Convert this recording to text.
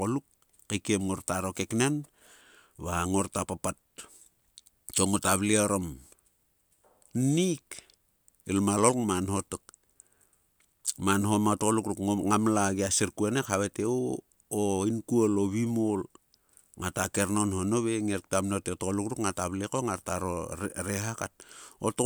tgoluk kaikiem ngortaro keknen va ngorta papat to ngota vle orom. Nniik. ilmalol ngma nho tok. Ngma nho mo tgoluk ruk ngom ngam la gia sir kuon he khavae te o-o inkuol o vimalo ngata kernonho. nove nger ktua mnor te o tgoluk ruk ngata vle ko ngarta ro reha kat. O